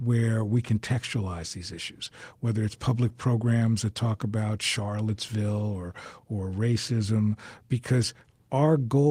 where we contextualize these issues, whether it's public programs that talk about Charlottesville or, or racism, because our goal